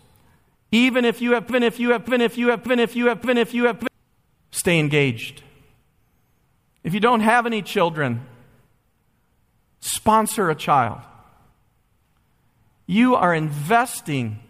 Even if you have stay engaged. If you don't have any children, sponsor a child. You are investing